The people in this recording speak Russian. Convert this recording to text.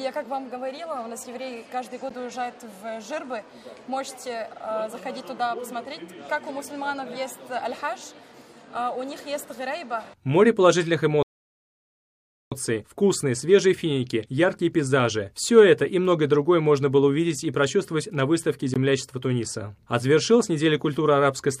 я как вам говорила, у нас евреи каждый год уезжают в Жирбы. Можете э, заходить туда посмотреть, как у мусульманов есть аль-хаш, э, у них есть грейба. Море положительных эмоций, вкусные, свежие финики, яркие пейзажи. Все это и многое другое можно было увидеть и прочувствовать на выставке землячества Туниса. А завершилась неделя культуры арабской